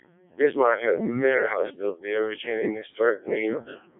Bismarck had a manor house built there, retaining the historic name